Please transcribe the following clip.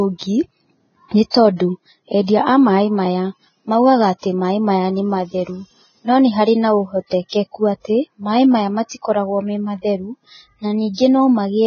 mĩtũngi, nĩ tondũ endia a maaĩ maya maugaga atĩ maaĩ maya nĩ matheru no nĩ harĩ na ũhoteteku atĩ maaĩ maya matikoragwo me matheru na ningĩ no magĩe